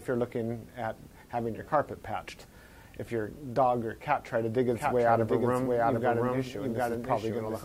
you're looking at having your carpet patched. If your dog or cat tried to dig its way out of a room, you've got an issue, and this is probably going to look